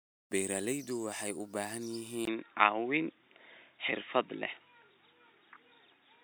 Beeraleydu waxay u baahan yihiin caawimo xirfad leh.